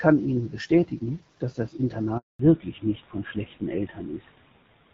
kann Ihnen bestätigen, dass das Internat wirklich nicht von schlechten Eltern ist.